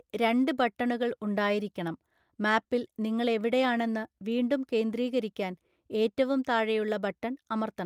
രണ്ട് ബട്ടണുകൾ ഉണ്ടായിരിക്കണം; മാപ്പിൽ നിങ്ങൾ എവിടെയാണെന്ന് വീണ്ടും കേന്ദ്രീകരിക്കാൻ ഏറ്റവും താഴെയുള്ള ബട്ടൺ അമർത്തണം.